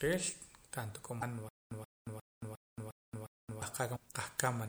wixqeel tanto como han va qahkamana